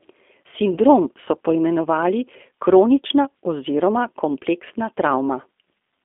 Sindrom so poimenovali kronična oziroma kompleksna travma.